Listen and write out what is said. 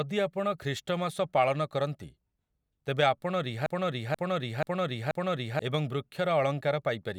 ଯଦି ଆପଣ ଖ୍ରୀଷ୍ଟମାସ ପାଳନ କରନ୍ତି, ତେବେ ଆପଣ ରିହାତି ଏବଂ ବୃକ୍ଷର ଅଳଙ୍କାର ପାଇପାରିବେ